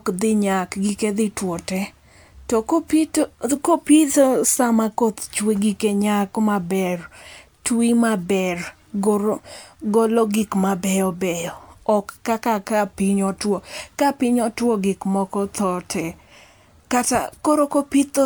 dhi nyak gike dhi two te. Kopitho sama koth chwe gike nyak maber, twi maber, golo gik mabeyobeyo ok kaka ka piny otwo ka piny otwo gik moko tho tee . Koro kopitho